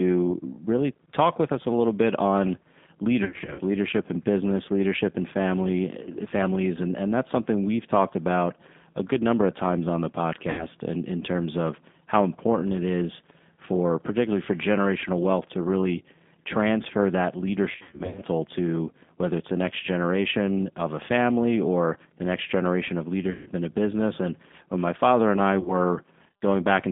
to really talk with us a little bit on leadership, leadership in business, leadership in family families, and, and that's something we've talked about a good number of times on the podcast and in terms of how important it is for particularly for generational wealth to really transfer that leadership mantle to whether it's the next generation of a family or the next generation of leadership in a business. And when my father and I were going back and